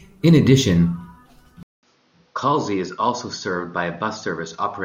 In addition, Cholsey is also served by a bus service operated